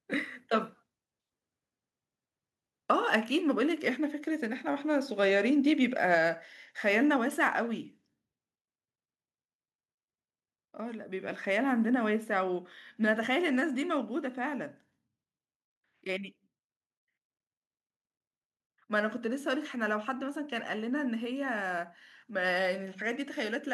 طب اه اكيد ما بقولك احنا فكره ان احنا واحنا صغيرين دي بيبقى خيالنا واسع قوي اه لا بيبقى الخيال عندنا واسع ونتخيل الناس دي موجوده فعلا يعني ما انا كنت لسه هقولك احنا لو حد مثلا كان قال لنا ان هي ما ان الحاجات دي تخيلات لا